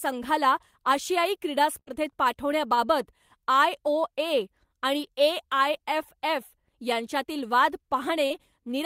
संघाला आशियाई क्रीडा स्पर्धेत पाठवण्याबाबत आय. ओ. ए. आणि ए. आय. एफ. एफ. यांच्यातील वाद पहाणे